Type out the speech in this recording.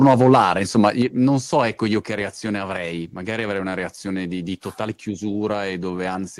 a volare, insomma, non so ecco io che reazione avrei, magari avrei una reazione di, di totale chiusura e dove